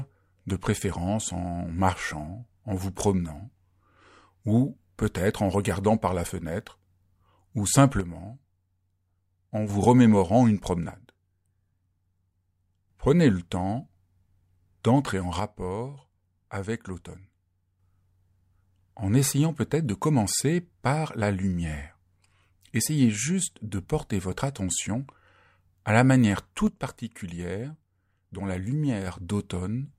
de préférence en marchant, en vous promenant, ou peut-être en regardant par la fenêtre, ou simplement en vous remémorant une promenade. Prenez le temps d'entrer en rapport avec l'automne, en essayant peut-être de commencer par la lumière essayez juste de porter votre attention à la manière toute particulière dont la lumière d'automne